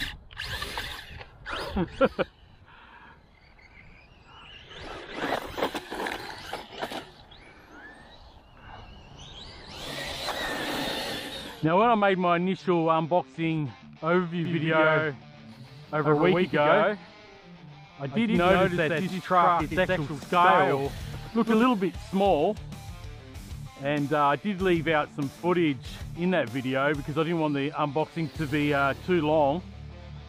now when I made my initial unboxing overview video over a week ago, I did notice that this truck, its actual scale, looked a little bit small and uh, I did leave out some footage in that video because I didn't want the unboxing to be uh, too long